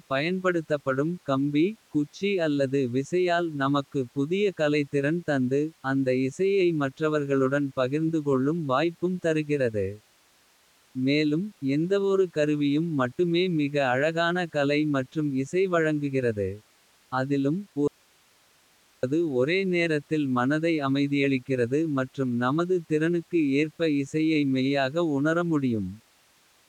பயன்படுத்தப்படும் கம்பி. குச்சி அல்லது விசையால் நமக்கு புதிய கலைத்திறன் தந்து. அந்த இசையை மற்றவர்களுடன் பகிர்ந்துகொள்ளும் வாய்ப்பும் தருகிறது. மேலும் எந்தவொரு கருவியும் மட்டுமே மிக அழகான. கலை மற்றும் இசை வழங்குகிறது அதிலும். ஒரு ஒரே நேரத்தில் மனதை அமைதியளிக்கிறது. மற்றும் நமது திறனுக்கு ஏற்ப இசையை மெய்யாக உணர முடியும்.